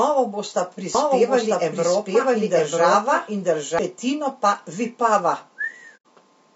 obnovo bosta prispevali Evropa in država, petino pa Vipava.